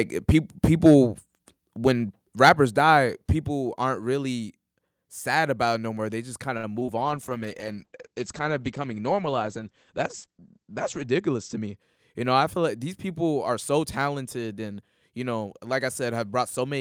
like people people when rappers die, people aren't really sad about no more. They just kind of move on from it, and it's kind of becoming normalized, and that's that's ridiculous to me. You know, I feel like these people are so talented, and you know, like I said, have brought so many